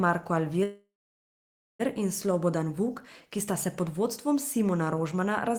Marko Alvir in Slobodan Vuk, ki sta se pod vodstvom Simona Rožmana